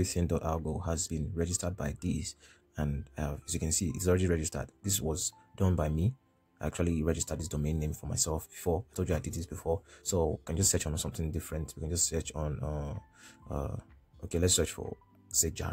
cryptoeverything.algo has been registered by these and uh, as you can see it's already registered this was done by me I actually registered this domain name for myself before I told you I did this before so can just search on something different we can just search on uh, uh okay let's search for say Jack